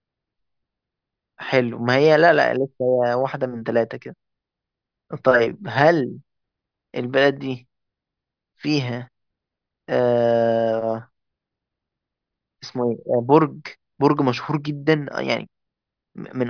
حلو ما هي لا لا لسه هي واحدة من ثلاثة كده طيب هل البلد دي فيها آه اسمه ايه آه، برج برج مشهور جدا آه، يعني م- من